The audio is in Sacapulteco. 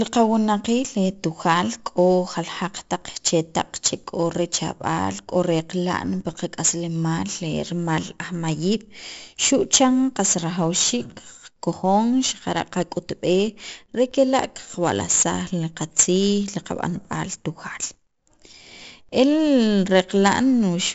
li qawunaqiil Tujaal k'o jaljaq taq chetaq che k'o rechab'al pil qak'aslemaal rimal aj mayiib' xu' chan qas rajwxiik qakojn xaqara' qak'utb'el re kela' qawa'lajsaj li qatziij li qab'anb'al Tujaal el reqla'n wuxu'